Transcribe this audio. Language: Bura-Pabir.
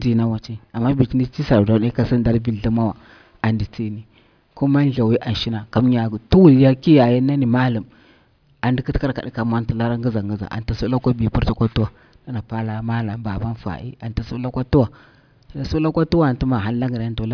na waci. Amma viti ndi tsi sardauna yaka sindar vir thlimawa andi tsini, kuma nthawi an shina kamya tuwuluryar kir yayarnani malum anti ndi kiti karkadu ka mwontalari ngiza ngiza anti ta sibila kwa vi pir tsakwa tuwa ndana pala malam baban fa'i anta sibila kwa tuwa ta sibila tsakwa tuwa anti man hallagiri anta pila